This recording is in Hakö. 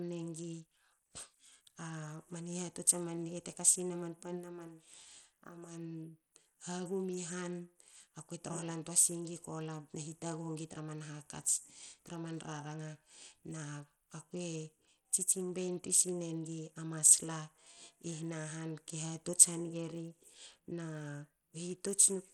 hamne ngi a man hihatots a man nge na man hagum i han. akue trohlan toa singi kola btena hitaguhu tra man hakats tra man raranga na kue tsitsing bei intuit snengi a masla i hnahan ke hahots hange ri na u hitots nu